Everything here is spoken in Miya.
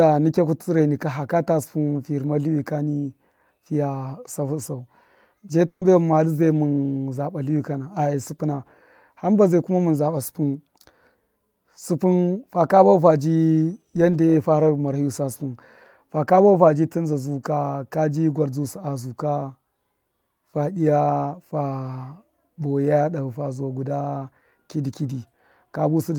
nikya kutṫ tsṫreni ka haka ta sṫbṫm ha rṫma ltṫwṫ kani fiya tsafu ṫsau, je tambewan madṫ zai mun azaba ltṫwṫ kana ai sṫpṫna? Hamba zai kuma mun zaba sṫpṫn sṫpin faka bafu fabi yanda efara marahiyusa sṫpṫn, faka bafu fabi tunza zu ka, kabi gwar zdu sṫ a zu ka fa dṫya fa bai fa zuwusṫ ka fa muna